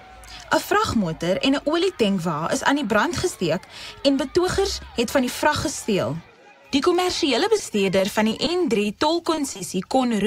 'n Vragmotor en 'n olietankwa is aan die brand gesteek en betogers het van die vrag gesteel. Die kommersiële bestuurder van die N3 tolkonssessie kon